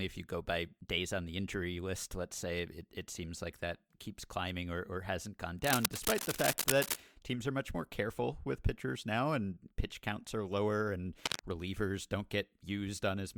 if you go by days on the injury list, let's say, it, it seems like that keeps climbing or, or hasn't gone down, despite the fact that teams are much more careful with pitchers now and pitch counts are lower and relievers don't get used on as